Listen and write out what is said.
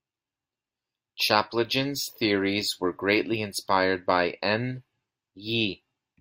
Chaplygin's theories were greatly inspired by N. Ye.